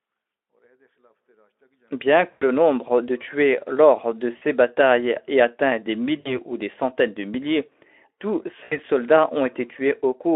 Bien que le nombre de tués lors de ces batailles ait atteint des milliers ou des centaines de milliers, tous ces soldats ont été tués au cours